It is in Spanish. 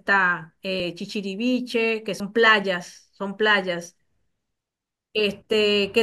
está eh, Chichiriviche, que son playas, son playas este, que